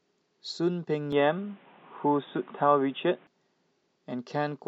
Soon Peng Yam Hu Tsu Tau Richard and Kan